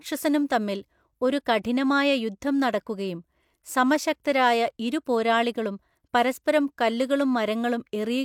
രാക്ഷസനും തമ്മിൽ ഒരു കഠിനമായ യുദ്ധം നടക്കുകയും സമശക്തരായ ഇരു പോരാളികളും പരസ്പരം കല്ലുകളും മരങ്ങളും